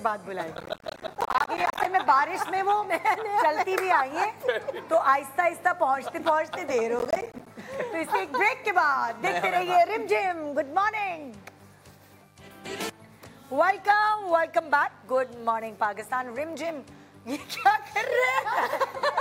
बाद बुलाएंगे तो आ असल में बारिश में वो चलती भी आई है तो आहिस्ता आहिस्ता पहुंचते पहुंचते देर हो गई तो इसलिए ब्रेक के बाद देखते रहिए रिम जिम good morning welcome welcome back good morning Pakistan rim जिम ये क्या कर रहे हैं